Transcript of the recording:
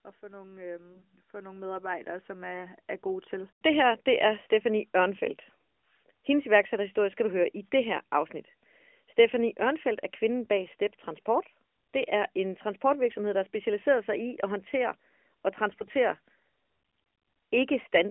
at få, nogle, øhm, få nogle medarbejdere, som er, er gode til. Det her, det er Stephanie Ørnfeldt. Hendes iværksætterhistorie skal du høre i det her afsnit. Stephanie Ørnfeldt er kvinden bag Step Transport. Det er en transportvirksomhed, der specialiserer sig i at håndtere og transportere ikke